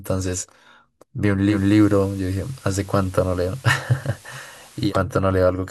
entonces vi un libro, yo dije, ¿hace cuánto no leo? Y hace cuánto no leo algo